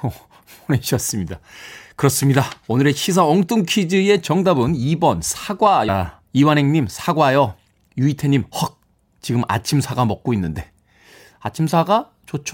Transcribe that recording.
보내주셨습니다. 그렇습니다. 오늘의 시사 엉뚱 퀴즈의 정답은 2번 사과였습니다. 자, 이완행님 사과요. 유이태님 헉. 지금 아침 사과 먹고 있는데. 아침 사과 좋죠?